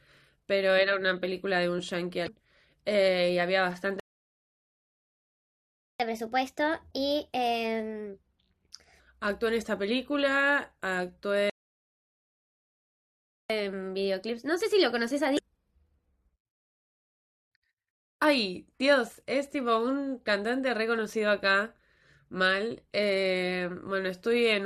pero era una película de un yankee al eh, y había bastante presupuesto y eh, actué en esta película, actué en videoclips. No sé si lo conoces a Ay, Dios, es tipo un cantante reconocido acá, mal. Eh, bueno, estoy en